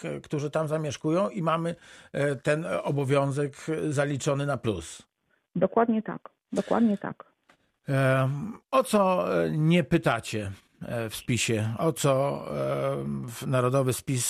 e, którzy tam zamieszkują i mamy e, ten obowiązek zaliczony na plus. Dokładnie tak. Dokładnie tak. O co e, nie pytacie e, w spisie? O co e, Narodowy Spis